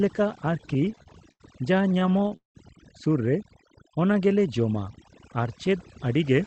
ᱡᱮᱞᱮᱠᱟ ᱟᱨᱠᱤ ᱡᱟ ᱧᱟᱢᱚᱜ ᱥᱩᱨᱨᱮ ᱚᱱᱟᱜᱮ ᱞᱮ ᱡᱚᱢᱟ ᱟᱨᱪᱮᱫ ᱟᱰᱤᱜᱮ